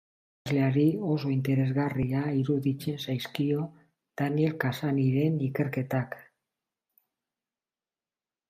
Irakasleari oso interesgarria iruditzen zaizkio Daniel Cassanyren ikerketak.